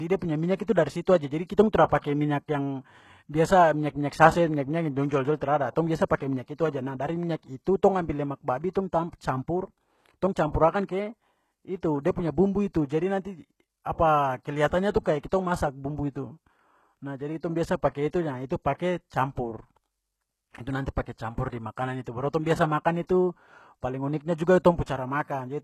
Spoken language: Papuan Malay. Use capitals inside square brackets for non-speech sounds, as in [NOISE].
da punya minyak itu dari situ aja. Jadi kitong tra pake minyak yang biasa minyak-minyak saset, minyak-minyak yang dong jual-jual, trada. Tong biasa pake minyak itu aja. Nah, dari minyak itu tong ambil lemak babi, tong campur- tong campur akan ke [HESITATION] dia punya bumbu itu. Jadi nanti [HESITATION] keliatannya tuh kayak kitong masak bumbu itu. Nah, jadi tong biasa pakai itu, nah, itu pakai campur- itu nanti pakai campur di makanan itu. Baru tong biasa makan itu, paling uniknya juga tong pu cara makan. Jadi